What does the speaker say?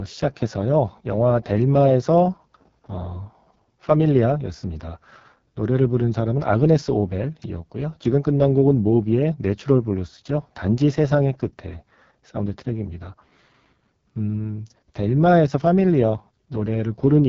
시작해서요. 영화 델마에서 어, 파밀리아였습니다. 노래를 부른 사람은 아그네스 오벨이었고요. 지금 끝난 곡은 모비의 내추럴 블루스죠. 단지 세상의 끝에 사운드 트랙입니다. 음, 델마에서 파밀리어 노래를 고른